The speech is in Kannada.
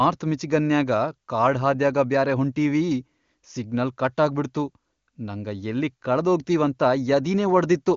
ನಾರ್ಥ್ ಮಿಚಿಗನ್ನ್ಯಾಗ ಕಾಡಹಾದ್ಯಾಗ ಬ್ಯಾರೆ ಹೊಂಟಿವಿ, ಸಿಗ್ನಲ್ ಕಟ್ ಆಗ್ಬಿಡ್ತು ನಂಗ ಯಲ್ಲಿ ಕಳದೋಗ್ತಿವಂತ ಯದಿನೇ ವಡದಿತ್ತು.